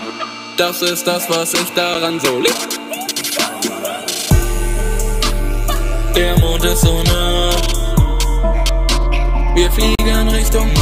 Das ist das, was ich daran so lieb. Der Mond ist so nah. Wir fliegen Richtung